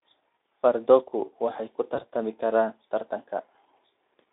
Fardoku waxay ku tartami karaan tartanka.